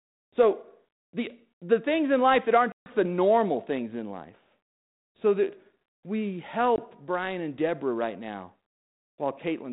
So, the, the things in life that aren't the normal things in life, so that we help Brian and Deborah right now while Caitlin's